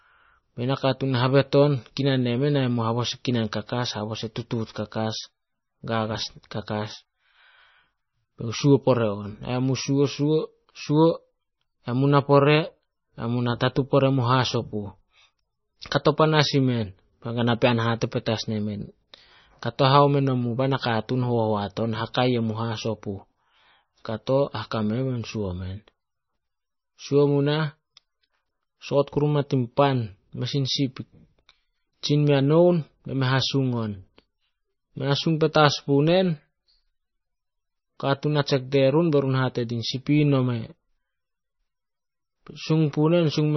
Nakatuun habet on kinan nemen ai men mu habos e kinan kakas, habos e tutuut kakas, gagas kakas, be youh suo pore on. Ai men mu suo, suo, suo, amen mu na pore ai men mu na tatu pore mun hasop uh. Kato panas imen, bein kana pean hate petas nenem, "Kato haome nomu bah nakatuun hohoat on, haka yem mun hasop uh." Kato haka me youh bemen suo men. Suo mu nah, soot kuru oma tin pan, mes in sip tsin mea noun be me hasung on. Me hasung petas punen, katun na tsek dierun, be run hate di sip i ih nome. Sung punen, me sung